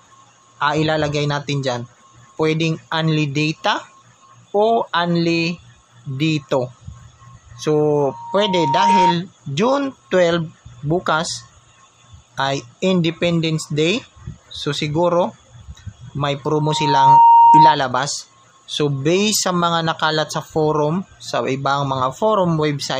uh, ilalagay natin dyan? Pwedeng only data o only dito. So, pwede dahil June 12 bukas ay Independence Day. So siguro may promo silang ilalabas. So based sa mga nakalat sa forum, sa ibang mga forum website,